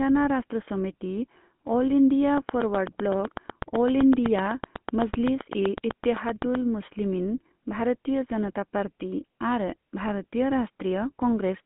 राष्ट्र Samiti, all India forward bloc, all India Majlis e Ittehadul Muslimeen, Bharatiya Janata party आरो भारतीय राष्ट्रीय कांग्रेस